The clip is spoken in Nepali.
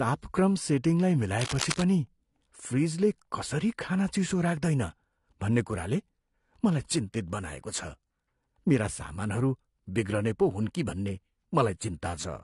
तापक्रम सेटिङलाई मिलाएपछि पनि फ्रिजले कसरी खाना चिसो राख्दैन भन्ने कुराले मलाई चिन्तित बनाएको छ, मेरा सामानहरू बिग्रने पो हुन् कि भन्ने मलाई चिन्ता छ।